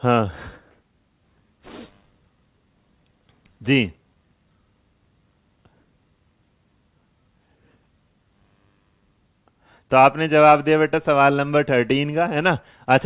हाँ जी तो आपने जवाब दिया बेटा सवाल नंबर थर्टीन का है ना अच्छा